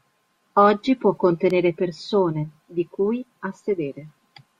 Oggi può contenere persone, di cui a sedere.